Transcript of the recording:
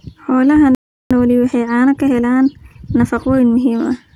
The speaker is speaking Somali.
Xoolaha nooli waxa ay caanaha ka helaan nafaqooyin muhiim ah.